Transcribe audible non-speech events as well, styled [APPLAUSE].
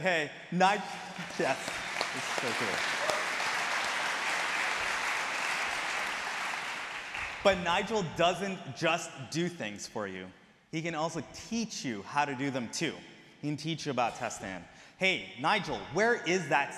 hey, Nigel, [LAUGHS] yes, this is so cool. But Nigel doesn't just do things for you. He can also teach you how to do them too. He can teach you about TestStand. Hey, Nigel, where is that